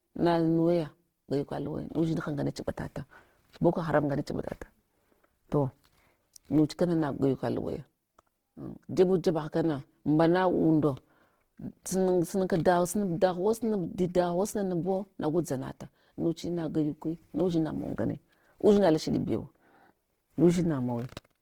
nanuweya gwayuka luwaya udzina ngane chuɗa tata boko haram ngane chuɓata ta to nuchkana na gwayuka luwaya, an jebujebagh kana angana unda sinsuna kadagh sunab daghu wo sunaɓ didaghuwo, sunanabuwo nagu dzanata nuchi na gwayuki, na udzina mau ngane, udzina lashid bewa, nudzina mawe